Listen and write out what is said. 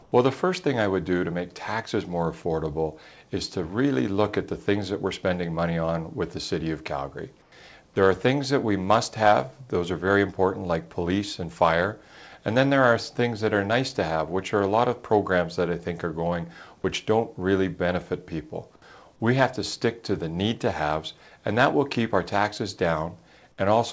Well, the first thing I would do to make taxes more affordable is to really look at the things that we're spending money on with the City of Calgary. There are things that we must have, those are very important, like police and fire. And then there are things that are nice to have, which are a lot of programs that I think are going which don't really benefit people. We have to stick to the need to haves, and that will keep our taxes down and also